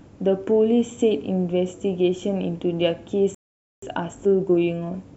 the police said investigation into their cases are still going on